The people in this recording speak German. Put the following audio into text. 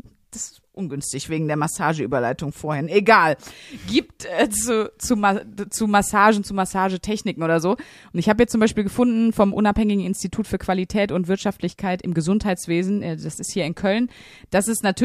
ungünstig wegen der Massageüberleitung vorhin. Egal. Gibt äh, zu, zu, Ma zu Massagen, zu Massagetechniken oder so. Und ich habe jetzt zum Beispiel gefunden vom Unabhängigen Institut für Qualität und Wirtschaftlichkeit im Gesundheitswesen, äh, das ist hier in Köln, dass es natürlich